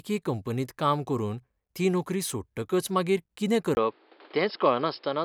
एके कंपनींत काम करून ती नोकरी सोडटकच मागीर कितें करप तेंच कळनासतना